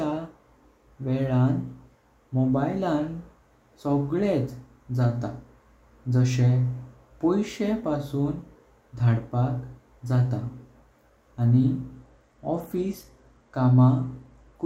वेलनां मोबिलान सगळेच जाता जाशे पैशें पासून धडपाक जाता आनी ऑफिस कामा